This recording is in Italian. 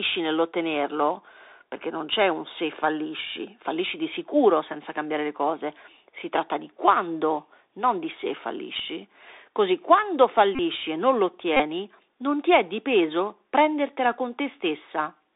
nell'ottenerlo, perché non c'è un se fallisci, fallisci di sicuro senza cambiare le cose, si tratta di quando, non di se fallisci. Così quando fallisci e non lo ottieni, non ti è di peso prendertela con te stessa.